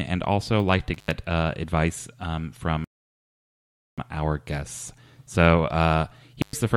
and also like to get uh, advice um, from our guests. So uh, here's the